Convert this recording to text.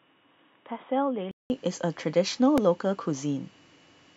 Pecel Lele is a Traditional Local Cuisine